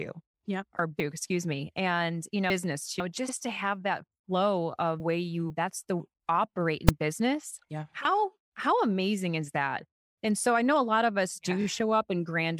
to. Yeah. Or business to, excuse me. And, you know, just to have that flow of that's the way you operate in business. Yeah. How how amazing is that? And so I know a lot of us yeah. do show up in grand